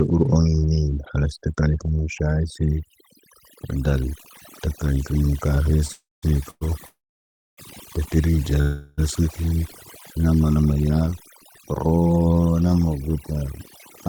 ur oŋgoni khalasta tə parik muʃasi. Waldal, tə kay kə mu kaafi seyko, testeri ɟaas sofi nama nama yaa. Roo nama guta,